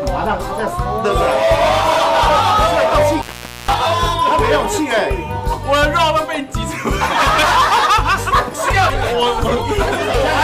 马上这样，对不对？他要造他没有气哎，我的肉都被挤出来。笑我我。